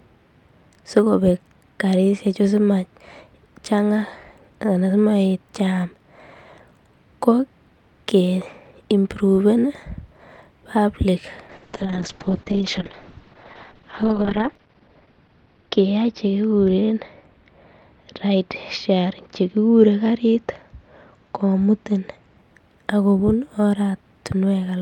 sikobek karishechu sima changa anan simoet chaam ko ke impruven public transportation, ak ko kora keyai chekikuren ride sharing chekikure karit komutin ak kobun oratinwek